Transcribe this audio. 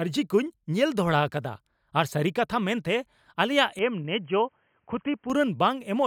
ᱟᱹᱨᱡᱤ ᱠᱚᱧ ᱧᱮᱞ ᱫᱚᱦᱲᱟ ᱟᱠᱟᱫᱟ, ᱟᱨ ᱥᱟᱹᱨᱤ ᱠᱟᱛᱷᱟ ᱢᱮᱱᱛᱮ, ᱟᱞᱮᱭᱟᱜ ᱮᱢ ᱱᱮᱡᱽᱡᱚ ᱠᱷᱩᱛᱤᱯᱩᱨᱩᱱ ᱵᱟᱝ ᱮᱢᱚᱜ